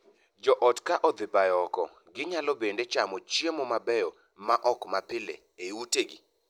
Joot ka odhi bayo oko, ginyalo bende chamo chiemo mabeyo ma ok ma pile ei utegi.